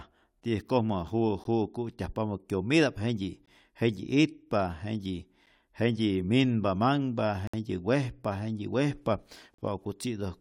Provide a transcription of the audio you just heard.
ti'yäjkojmä ju juwä ku'tyajpamä kyomita'p, jentyi itpa, jentyi jentyi minpa manhpa, jentyi wejpa, jentyi wejpa wa'ku tzi'täj